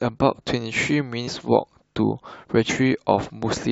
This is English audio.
about twenty three minutes' walk to Registry of Muslim